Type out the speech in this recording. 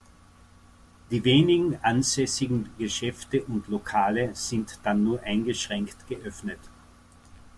Die wenigen ansässigen Geschäfte und Lokale sind dann nur eingeschränkt geöffnet.